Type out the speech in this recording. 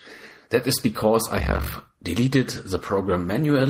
That is because I have deleted the program manually